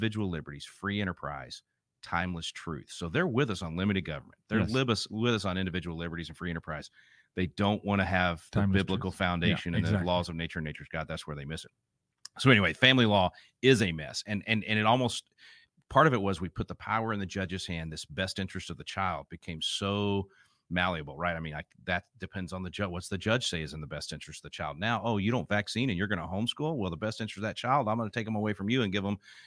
individual liberties, free enterprise, timeless truth. So they're with us on limited government. They're yes. us, with us on individual liberties and free enterprise. They don't want to have timeless the biblical truth. foundation yeah, and exactly. the laws of nature and nature's God. That's where they miss it. So anyway, family law is a mess, and and and it almost part of it was we put the power in the judge's hand. This best interest of the child became so malleable, right? I mean, I, that depends on the judge. What's the judge say is in the best interest of the child? Now, oh, you don't vaccine and you're going to homeschool. Well, the best interest of that child, I'm going to take them away from you and give them,